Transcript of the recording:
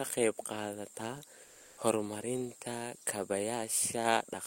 qayb qaataa horumarinta kaabayaasha